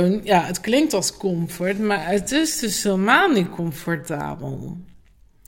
ja, het klinkt als comfort, maar het is dus helemaal niet comfortabel.